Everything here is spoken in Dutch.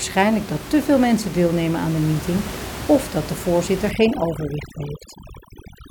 waarschijnlijk dat te veel mensen deelnemen aan de meeting of dat de voorzitter geen overwicht heeft.